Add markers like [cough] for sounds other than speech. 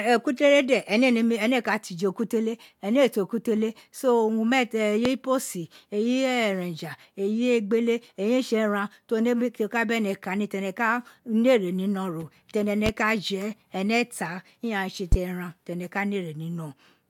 Ekutele de ene ee ka di ijo ekutele ene ee te kutele so uru meeta [hesitation] eyi posi eyi evenja eyi egbele eyi ne eran to ka benu kani tene ka ne ene ni ino ro tene ne ka je, ene ta ighan re tse eren tene ka ne er ni noron ro